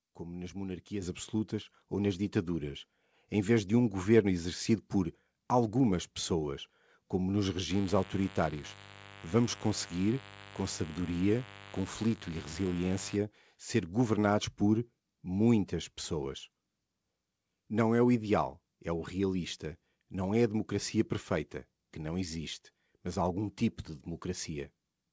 como nas monarquias absolutas ou nas ditaduras, em vez de um governo exercido por algumas pessoas, como nos regimes autoritários. Vamos conseguir, com sabedoria, conflito e resiliência, ser governados por muitas pessoas. Não é o ideal, é o realista. Não é a democracia perfeita, que não existe, mas algum tipo de democracia.